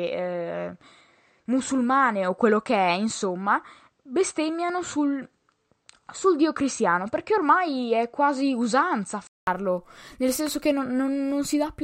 atee, eh, musulmane o quello che è, insomma, bestemmiano sul sul dio cristiano, perché ormai è quasi usanza farlo, nel senso che non, non, non si dà più